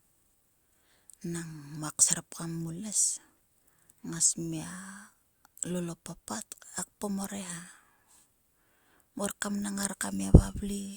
Nang muak serpgam mu less nga lessmia lol o papat he ka kpom o reha. Muor kam mnang ngar kam gia vavle